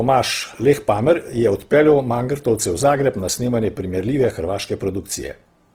Tomaž Lehpamer, je odpeljal mangartovce v Zagreb na snemanje primerljive hrvaške produkcije.